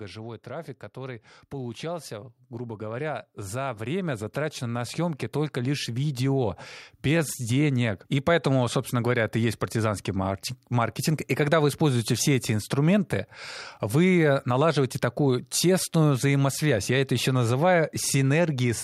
живой трафик, который получался, грубо говоря, за время затрачено на съемки только лишь видео, без денег. И поэтому, собственно говоря, это и есть партизанский маркетинг. И когда вы используете все эти инструменты, вы налаживаете такую тесную взаимосвязь. Я это еще называю синергией